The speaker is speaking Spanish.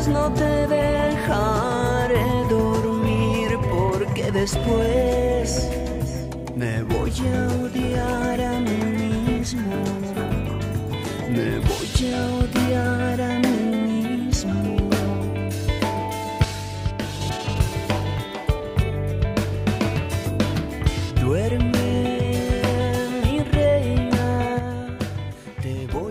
no te dejaré dormir, porque después me voy a odiar a mí me voy a odiar a mí.